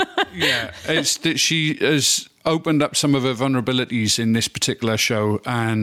yeah. It's that she has opened up some of her vulnerabilities in this particular show. And,